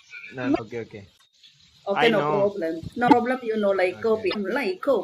No. no. Okay, okay. Okay, I no know. problem. No problem, you know like okay. coffee. am like